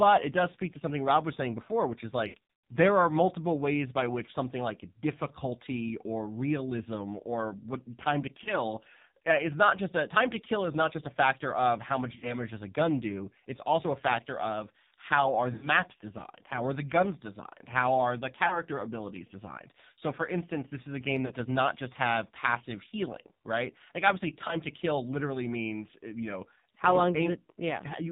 but it does speak to something rob was saying before which is like there are multiple ways by which something like difficulty or realism or what time to kill uh, is not just a time to kill is not just a factor of how much damage does a gun do. It's also a factor of how are the maps designed? How are the guns designed? How are the character abilities designed? So, for instance, this is a game that does not just have passive healing, right? Like, obviously, time to kill literally means, uh, you know, how long aim, it? Yeah. You